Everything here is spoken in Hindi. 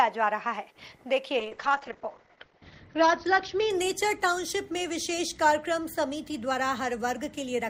जा रहा है देखिए ये खास रिपोर्ट राजलक्ष्मी नेचर टाउनशिप में विशेष कार्यक्रम समिति द्वारा हर वर्ग के लिए